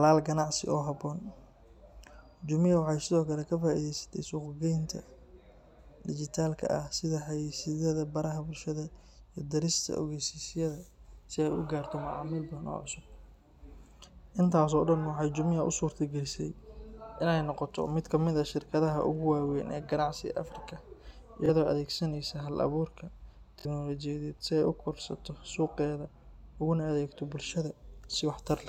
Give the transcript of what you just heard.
xalal ganacsi oo habboon. Jumia waxay sidoo kale ka faa’iideysatay suuq-geynta dhijitaalka ah sida xayeysiisyada baraha bulshada iyo dirista ogeysiisyada si ay u gaarto macaamiil badan oo cusub. Intaas oo dhan waxay Jumia u suurta gelisay inay noqoto mid ka mid ah shirkadaha ugu waaweyn ee ganacsi ee Afrika, iyadoo adeegsaneysa hal-abuurka teknolojiyadeed si ay u korodhsato suuqeeda uguna adeegto bulshada si waxtar